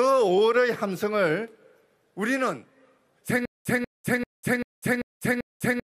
5월의 함성을 우리는 생생하게